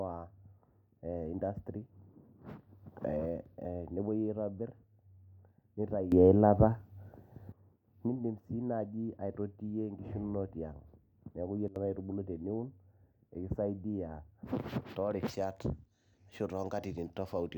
CS[industry]CS nepuoi aitobir neitayu eilata niidim sii naaji aitotiyie inkishu inonok te ang' neeku ore ena aitubulu teniun ekisaidia too rishat areshu too nkatitin